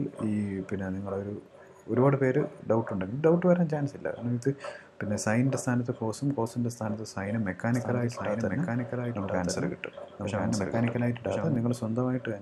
ഈ പിന്നെ നിങ്ങളൊരു ഒരുപാട് പേര് ഡൗട്ട് ഉണ്ടെങ്കിൽ ഡൗട്ട് വരാൻ ചാൻസ് ഇല്ല കാരണം ഇത് പിന്നെ സൈനിൻ്റെ സ്ഥാനത്ത് കോസും കോസിൻ്റെ സ്ഥാനത്ത് സൈനും മെക്കാനിക്കലായിട്ടിട്ടാൽ തന്നെ നമുക്ക് ആൻസർ കിട്ടും പക്ഷേ അങ്ങനെ മെക്കാനിക്കലായിട്ടിടാതെ നിങ്ങൾ സ്വന്തമായിട്ട്